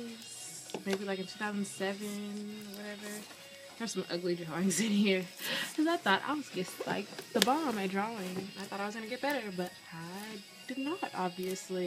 Texas, maybe like in 2007 or whatever. Have some ugly drawings in here. Because I thought I was just like the bomb at drawing. I thought I was going to get better, but I did not, obviously.